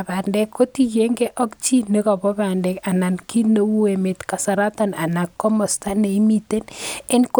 bandek ii kotiengee chi ak nekobo bandek anan kit neu emet kasaraton anan komosta neimiten, en